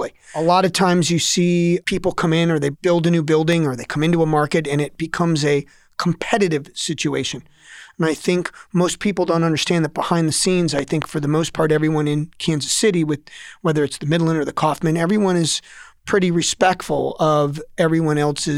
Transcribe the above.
A lot of times you see people come in or they build a new building or they come into a market and it becomes a competitive situation. And I think most people don't understand that behind the scenes, I think for the most part, everyone in Kansas City, with whether it's the Midland or the Kauffman, everyone is pretty respectful of everyone else's